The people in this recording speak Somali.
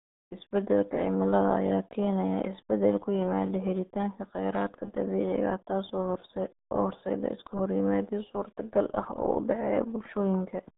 Isbeddelka cimilada ayaa keenaya isbeddel ku yimaada helitaanka kheyraadka dabiiciga ah, taasoo horseedda iskahorimaadyo suurtagal ah oo u dhexeeya bulshooyinka.